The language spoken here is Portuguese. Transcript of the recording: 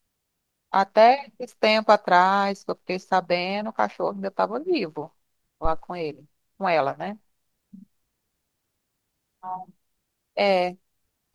Até esse tempo atrás, que eu fiquei sabendo, o cachorro ainda estava vivo lá com ele, com ela, né? É,